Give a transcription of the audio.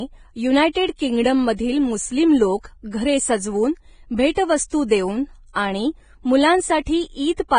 United किंगडममधील Muslim लोक घरे सजवून, भेटवस्तू देऊन आणि मुलांसाठी ईद